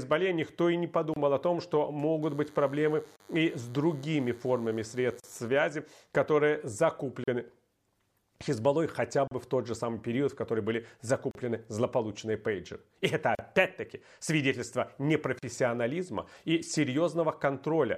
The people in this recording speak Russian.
Хизбалле никто и не подумал о том, что могут быть проблемы и с другими формами средств связи, которые закуплены Хизбаллой хотя бы в тот же самый период, в который были закуплены злополучные пейджеры. И это опять-таки свидетельство непрофессионализма и серьезного контроля,